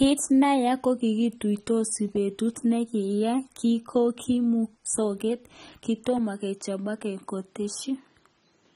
Kit neya kokikituitosi betut nekiya kiykokimusoge kitomo kechopoge, koteshi.